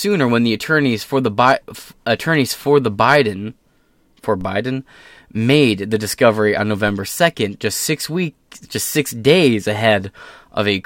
sooner when the attorneys for the Bi- f- attorneys for the Biden for Biden made the discovery on November 2nd, just 6 weeks just 6 days ahead of a